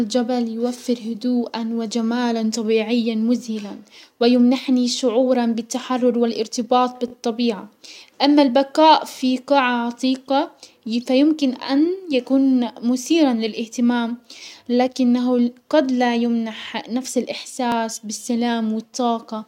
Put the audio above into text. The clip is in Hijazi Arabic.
الجبل يوفر هدوءا وجمالا طبيعيا مزهلا ويمنحني شعورا بالتحرر والارتباط بالطبيعة. اما البقاء في قاعة عتيقة فيمكن ان يكون مسيرا للاهتمام لكنه قد لا يمنح نفس الاحساس بالسلام والطاقة